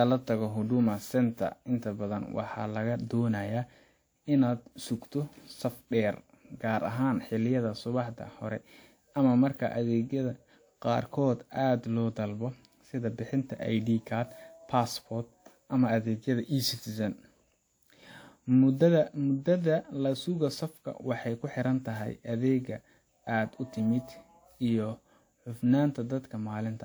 la tago Huduma Centre, inta badan waxaa lagaa doonayaa inaad sugto saf dheer, gaar ahaan xilliyada subaxda hore ama marka adeegyada qaarkood aad loo dalbado, sida bixinta ID card, passport, ama adeegyada eCitizen. Mudada la sugo safka waxay ku xiran tahay adeegga aad u timid iyo cufnaanta dadka maalintaas.